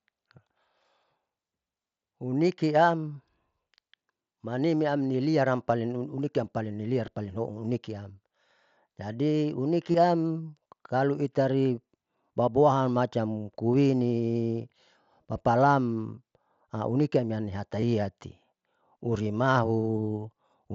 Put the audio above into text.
Unikiam manimiam niliaram paling unikiam paling niliar palin houn unikiam, jadi unikiam kalo itari, babuhan macam kuini papalam unikiam iniahataiyati urimahu